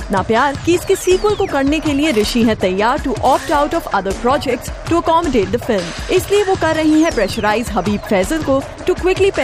इतना प्यार कि इसके सीक्वल को करने के लिए ऋषि है तैयार to opt out of other project to accommodate the film इसलिए वो कर रही है प्रेशराइज हबीब फैजल को टू क्विकली